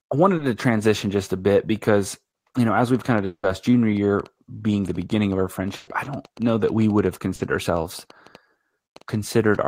I wanted to transition just a bit because you know, as we've kind of discussed, junior year being the beginning of our friendship, I don't know that we would have considered ourselves considered ourselves